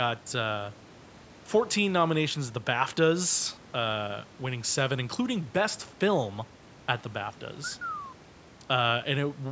got uh 14 nominations at the baftas uh winning seven including best film at the baftas uh, and it w-